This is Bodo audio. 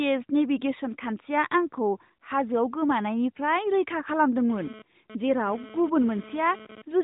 नेभिगेसन खान्थिया आंखौ हाजोआव गोमानायनिफ्राय रैखा खालामदोंमोन, जेराव गुबुन मोनसेया